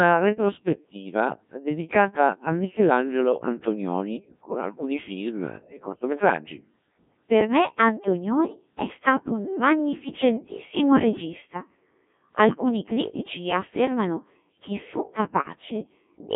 una retrospettiva dedicata a Michelangelo Antonioni con alcuni film e cortometraggi. Per me Antonioni è stato un magnificentissimo regista. Alcuni critici affermano che fu capace di di